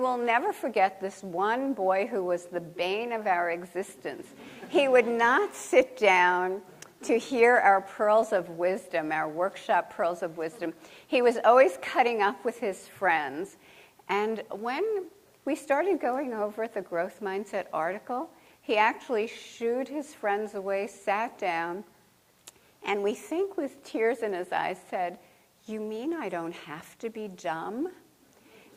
will never forget this one boy who was the bane of our existence. He would not sit down to hear our pearls of wisdom, our workshop pearls of wisdom. He was always cutting up with his friends. And when we started going over the growth mindset article, he actually shooed his friends away, sat down, and we think with tears in his eyes said, You mean I don't have to be dumb?